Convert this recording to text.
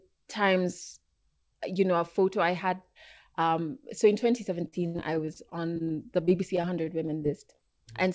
times, you know, a photo I had. Um, so in 2017, I was on the BBC 100 Women list. Mm. And